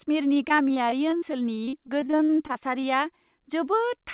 काश्मिरनि गामियारि ओनसोलनि गोजोन थासारिया जोबोद